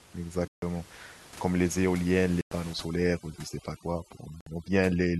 exactement, comme les éoliennes, les panneaux solaires, ou je sais pas quoi, pour- ou bien les,